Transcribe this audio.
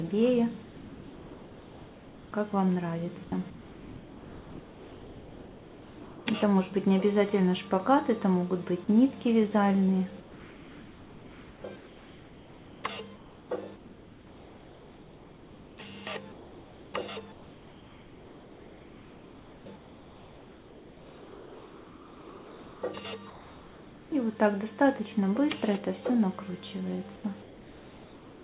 слабее, как вам нравится. Это может быть не обязательно шпагат, это могут быть нитки вязальные. И вот так достаточно быстро это все накручивается.